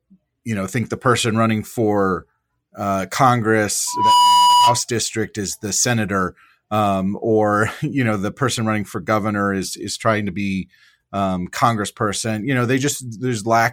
you know, think the person running for uh, Congress, that you know, the House district is the senator, um, or you know, the person running for governor is is trying to be um, Congressperson. You know, they just there's lack